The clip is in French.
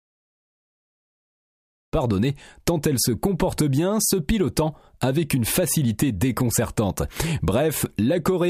petite sportive se fait pourtant facilement pardonner tant elle se comporte bien, se pilotant avec une facilité déconcertante. Bref, la coréenne